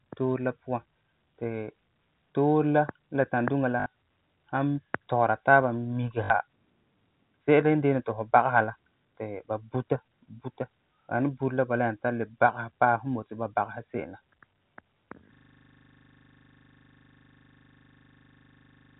toore la puan, ti toore la n la tanduŋa la san tɔɔra taaba, migesa se'ere yendeene ti fu bagesera la ti ba buta, buta. Ba nyaa bi bure la bala nyaa ta bagesɛ paɛ fum n boti ba bagesɛ se'em la.